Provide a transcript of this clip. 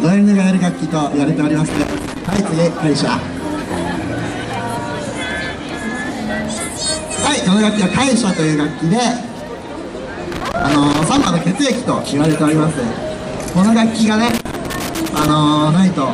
ド M がやる楽器と言われておりますはい次会社はいこの楽器は会社という楽器であのー、サンバの血液と言われておりますこの楽器がねあのー、ないと